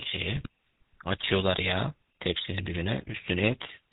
şeye. Açıyorlar yağı tepsinin dibine. Üstüne et,